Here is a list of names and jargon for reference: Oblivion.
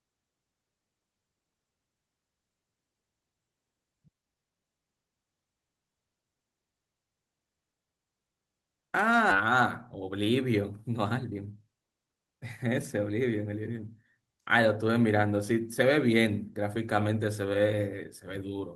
Ah, ah, Oblivion, no Albion. Ese Oblivion, Oblivion. Ah, lo estuve mirando, sí, se ve bien, gráficamente se ve, se ve duro,